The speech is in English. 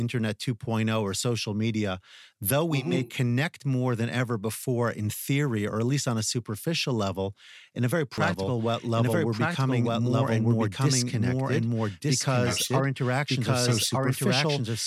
Internet 2.0 or social media, though we mm-hmm. may connect more than ever before in theory, or at least on a superficial level, in a very practical level, we're becoming more and more disconnected because Absolutely. our interactions are so superficial